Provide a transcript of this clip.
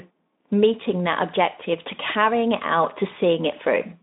meeting that objective, to carrying it out, to seeing it through.